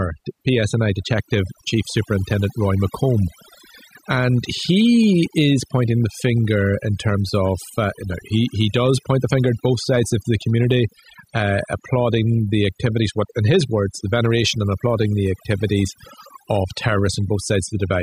PSNI Detective Chief Superintendent Roy McComb. And he is pointing the finger in terms of, uh, no, he, he does point the finger at both sides of the community, uh, applauding the activities, what in his words, the veneration and applauding the activities of terrorists on both sides of the divide.